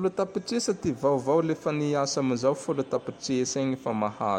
tapitrisa ty vaovao le fa niasa amizao folo tapitra igny fa mahazo.